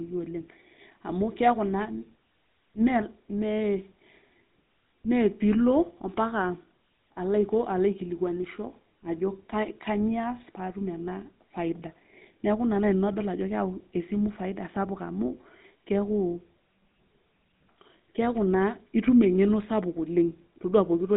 oleng'. Amu keeku naa meepiilo ambaka aikilikwanisho, ajo kanyiio aas paatum ena faida. Neeku ina naaji adol nanu ajo keeu esimu faida sapuk amu keeku naa itum enkeno sapuk oleng'. Todua pooki